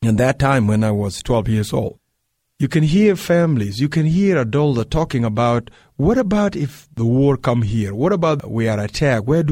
In that time when I was 12 years old. You can hear families, you can hear adults talking about what about if the war come here? What about we are attacked? Where do